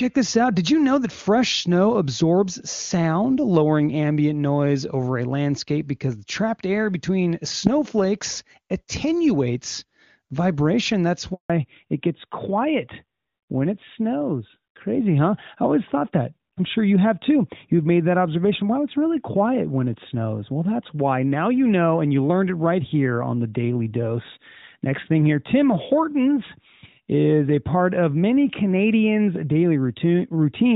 check this out. Did you know that fresh snow absorbs sound, lowering ambient noise over a landscape because the trapped air between snowflakes attenuates vibration? That's why it gets quiet when it snows. Crazy, huh? I always thought that. I'm sure you have too. You've made that observation. Wow, it's really quiet when it snows. Well, that's why. Now you know, and you learned it right here on the Daily Dose. Next thing here Tim Hortons is a part of many Canadians' daily routine,